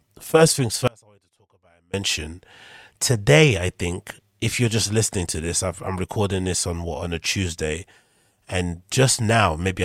First things first, mention today, I think, if you're just listening to this, i am recording this on what, on a Tuesday. And just now, maybe